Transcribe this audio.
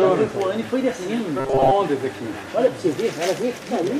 o plano foi descendo. Formou ondas aqui. Olha pra você ver, ela veio aqui ali.